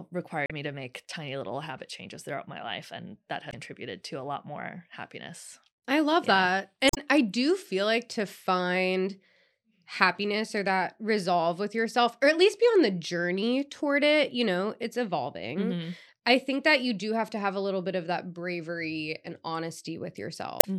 required me to make tiny little habit changes throughout my life. And that has contributed to a lot more happiness. I love yeah. that. And I do feel like to find happiness or that resolve with yourself, or at least be on the journey toward it, you know, it's evolving. Mm-hmm. I think that you do have to have a little bit of that bravery and honesty with yourself